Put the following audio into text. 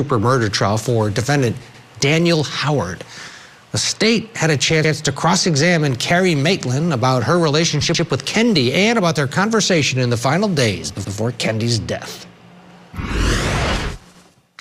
murder trial for defendant Daniel Howard. The state had a chance to cross-examine Carrie Maitland about her relationship with Kendy and about their conversation in the final days before Kendy's death.